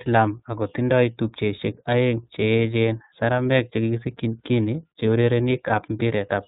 islam ako tindo tupchisiek aeng cheechen saramek chekikisikyin Guinea cheurerenik ab mbiret ab